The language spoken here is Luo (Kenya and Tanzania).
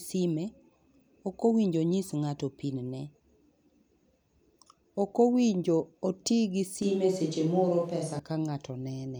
simu ok owinjo ongis ngato pin mare ok owinjo oti gi simu seche ma ooro pesa ka ngato neno